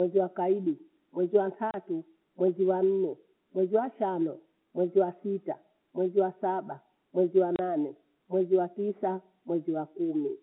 mwezi wakaidi, mwezi wa wantatu, mwezi wa nne, mwezi wa shano, mwezi wa sita, mwezi wa saba, mwezi wa nane, mwezi wa tisa, mwezi wa kumi.